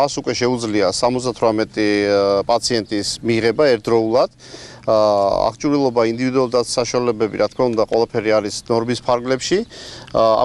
მას უკვე შეუძლია 78 პაციენტის მიღება ერთდროულად. აღჭურვილობა ინდივიდუალურ და საშუალებები, რა თქმა უნდა, ყველაფერი არის ნორმის ფარგლებში. ამ